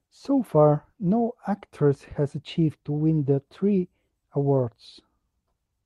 So far, no actress has achieved to win the three awards.